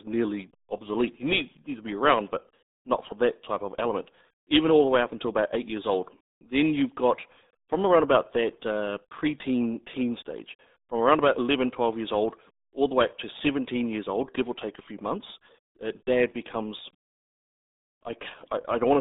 nearly obsolete. He needs needs to be around, but not for that type of element. Even all the way up until about eight years old. Then you've got from around about that uh, preteen teen stage, from around about 11, 12 years old, all the way up to 17 years old, give or take a few months, uh, dad becomes. I, I, I don't want